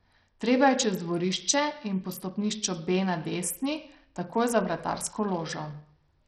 Treba je čez dvorišče in po stopnišču B na desni, takoj za vratarsko ložo.